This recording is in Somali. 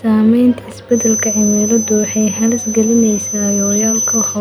Saamaynta isbeddelka cimiladu waxay halis gelinaysaa yoolalka